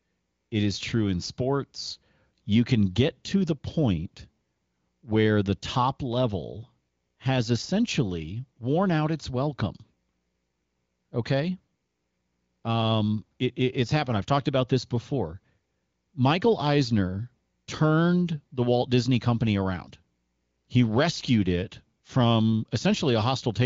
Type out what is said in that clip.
It is true in sports. You can get to the point where the top level has essentially worn out its welcome. Okay? Um, it, it, it's happened. I've talked about this before. Michael Eisner turned the Walt Disney Company around. He rescued it from essentially a hostile